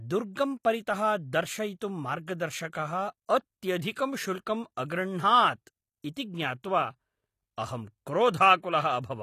दुर्गं परितः दर्शयितुं मार्गदर्शकः अत्यधिकं शुल्कं अगृह्णात् इति ज्ञात्वा अहं क्रोधाकुलः अभवम्।